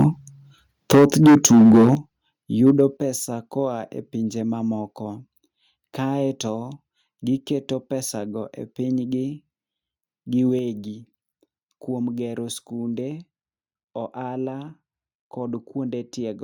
thoth jotugo yudo pesa koa e pinje mamoko. Kaeto, giketo pesago e pinygi gi, giwegi kuom gero sikunde, ohala kod kuonde